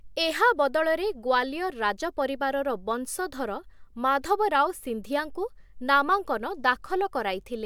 ଏହା ବଦଳରେ ଗ୍ୱାଲିୟର ରାଜପରିବାରର ବଂଶଧର ମାଧବରାଓ ସିନ୍ଧିଆଙ୍କୁ, ନାମାଙ୍କନ ଦାଖଲ କରାଇଥିଲେ